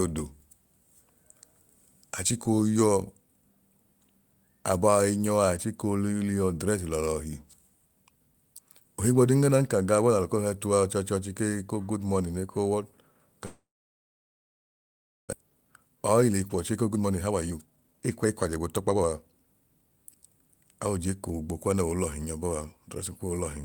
doodu achiko yọọ abaa yọi nyọa achiko li liiyọ drẹs lọọlọhi ohigbọdin adan ka ga abọ naa l'okonu hẹ tua ọchọọchọọchi ke koo good morning ne koo what, can Or ei leyi kuwọ chii okoo how are you, can i help you? Eyi kwẹyi kwajẹ gboo t'ọkpa bọọa awoo je koo gbo kwu anọọ lọhin yọbọa dressing kuwọọ lọhin